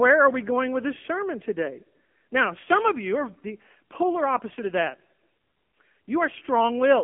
where are we going with this sermon today. Now, some of you are the polar opposite of that. You are strong willed.